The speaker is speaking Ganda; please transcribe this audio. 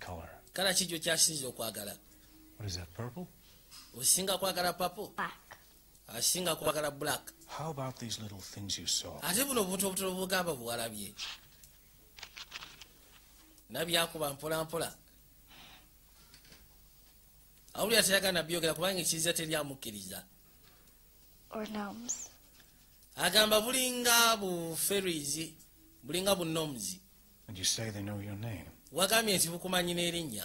color? What is that, purple? Black. black How about these little things you saw? ate Or gnomes. agamba bulinga bu ferizi bulinga bunomuzi wagambye nti bukumanyi n'erinnya